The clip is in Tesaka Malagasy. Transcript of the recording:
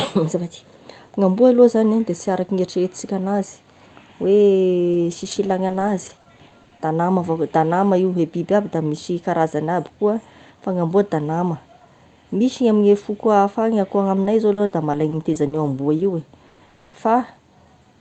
Azafady gn'amboa aloha zagny de sy araka ny heritreretitsika anazy, oe sisy ilagna anazy da nama avao- da nama io de biby aby da misy karazany aby koa fa gn'amboa da gnama, misy gn'amne foko hafa agny akoa agny amignay zao da malainy mitaiza agn'io amboa io e fa